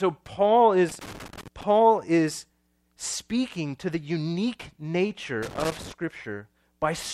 so Paul is Paul is speaking to the unique nature of scripture by